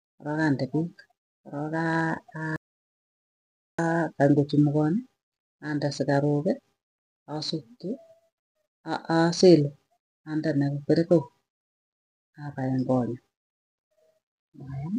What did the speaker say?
korok ande peek korook akany kochamugy ande sukaruki asutu asilu andene kipirikok apaien ponyu.